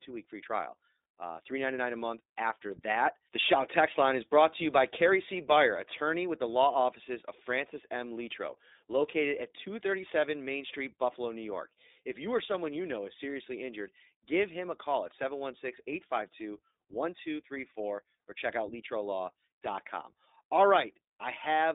two week free trial uh, three ninety nine a month after that. The Shout text line is brought to you by Kerry C. Byer, attorney with the law offices of Francis M. Letro, located at 237 Main Street, Buffalo, New York. If you or someone you know is seriously injured, give him a call at 716 852 1234 or check out letrolaw.com. All right. I have